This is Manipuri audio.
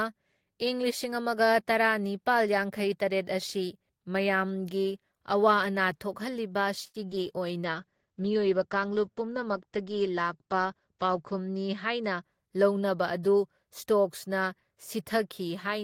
ꯏꯪ ꯂꯤꯁꯤꯡ ꯑꯃꯒ ꯇꯔꯥꯅꯤꯄꯥꯜ ꯌꯥꯡꯈꯩ ꯇꯔꯦꯠ ꯑꯁꯤ ꯃꯌꯥꯝꯒꯤ ꯑꯋꯥ ꯑꯅꯥ ꯊꯣꯛꯍꯜꯂꯤꯕ ꯑꯁꯤꯒꯤ ꯑꯣꯏꯅ ꯃꯤꯑꯣꯏꯕ ꯀꯥꯡꯂꯨꯞ ꯄꯨꯝꯅꯃꯛꯇꯒꯤ ꯂꯥꯛꯄ ꯄꯥꯎꯈꯨꯝꯅꯤ ꯍꯥꯏꯅ ꯂꯧꯅꯕ ꯑꯗꯨ ꯁ꯭ꯇꯣꯛꯁꯅ ꯁꯤꯊꯈꯤ ꯍꯥꯏꯅ